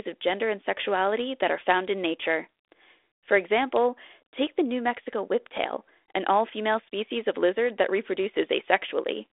of gender and sexuality that are found in nature. For example, take the New Mexico whiptail, an all female species of lizard that reproduces asexually.